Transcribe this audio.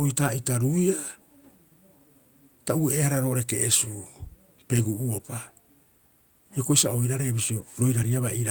oitaa'ita ruiia ta ue'eehara roo'ore ke'esuu pegu'uopa. Hioko'i sa oirare bisio roirariabaa iiraa